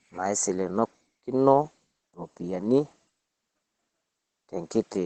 naiselekino irropiyiani te nkiti